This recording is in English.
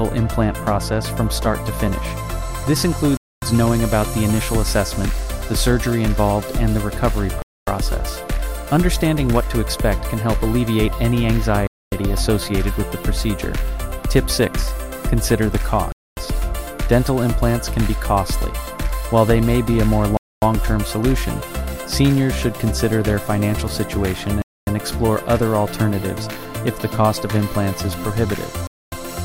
implant process from start to finish. This includes knowing about the initial assessment, the surgery involved, and the recovery process. Understanding what to expect can help alleviate any anxiety associated with the procedure. Tip 6. Consider the cost. Dental implants can be costly. While they may be a more long-term solution, seniors should consider their financial situation and explore other alternatives if the cost of implants is prohibitive.